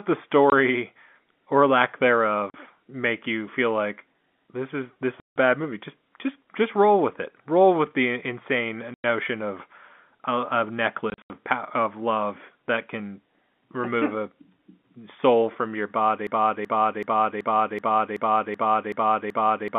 the story or lack thereof make you feel like this is this bad movie. Just just just roll with it. Roll with the insane notion of a, uh, a necklace of of love that can remove a soul from your body